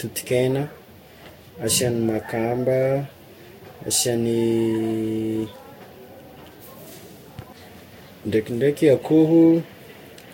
totokona, asiany makamba, asiany, ndraikindraiky akoho,